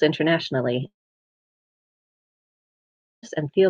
internationally, and